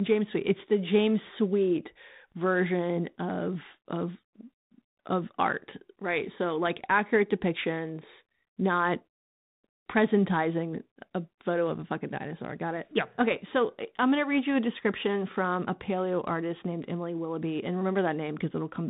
James Sweet. It's the James Sweet version of of of art, right? So like accurate depictions, not presentizing a photo of a fucking dinosaur. Got it? Yeah. Okay, so I'm going to read you a description from a paleo artist named Emily Willoughby and remember that name because it'll come